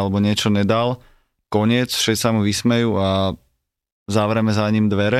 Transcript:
alebo niečo nedal, koniec, všetci sa mu vysmejú a zavreme za ním dvere,